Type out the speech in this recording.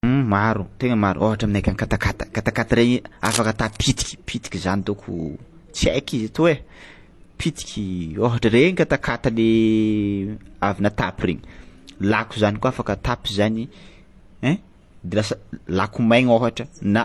Umh maro, tegna maro ôhatra aminay akagny katakata, katakata regny afaka ata pitiky pitiky zany dônko tsy haiko izy etoy ai, pitiky ôhatra regny katakata le avy natapy regny; lako zany koa afaka atapy zany, hein de lasa lako maigna ôhatra na